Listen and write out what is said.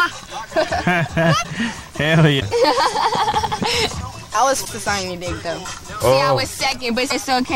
mwah. love you. Hell yeah. I was to sign your dick though. see, oh. I was second, but it's okay.